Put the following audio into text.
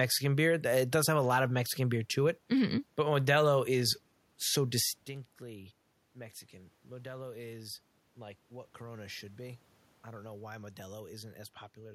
Mexican beer. It does have a lot of Mexican beer to it. Mm-hmm. But Modelo is so distinctly Mexican. Modelo is like what Corona should be. I don't know why Modelo isn't as popular